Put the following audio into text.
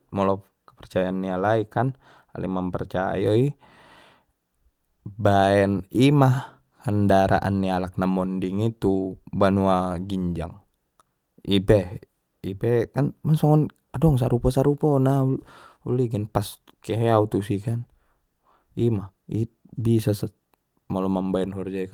molo kapurcayaan ni alai kan alai mampercayoi baen ima hendaraan ni alak na mondingi tu banua ginjang ipe ipe kan ma songon adong sarupo-sarupo na uligin pas kehe au tu si kan ima i bisa molo mambaen horja i